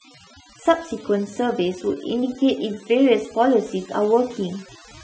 subsequent surveys would indicate if various policies are working